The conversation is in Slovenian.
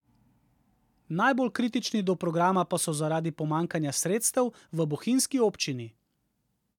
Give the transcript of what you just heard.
Najbolj kritični do programa pa so zaradi pomanjkanja sredstev v bohinjski občini.